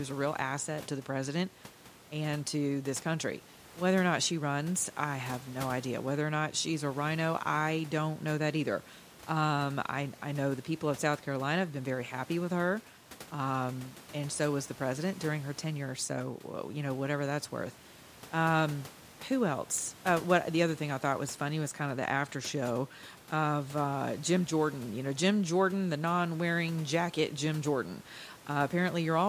was a real asset to the president and to this country. Whether or not she runs, I have no idea. Whether or not she's a rhino, I don't know that either. Um, I I know the people of South Carolina have been very happy with her, um, and so was the president during her tenure. So you know whatever that's worth. Um, who else? Uh, what the other thing I thought was funny was kind of the after show of uh, Jim Jordan. You know, Jim Jordan, the non-wearing jacket Jim Jordan. Uh, apparently, you're